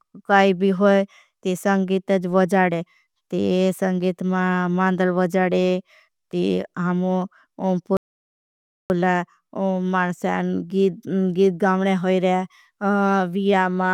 काई भी होई। ते संगीत अज वज़ाड़े ते संगीत मा मांदल वज़ाड़े ते हमों पूला। मानसान गीद गाँवने होई रहा है विया।